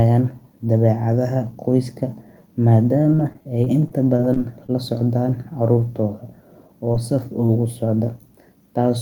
dabeecadaha qoyska, maadaama ay inta badan la socdaan carruurtooda oo saf ugu socda, taasoo